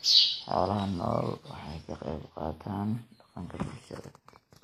Xoolaha nooli waxa ay ka qayb qaataan dhaqanka bulshada.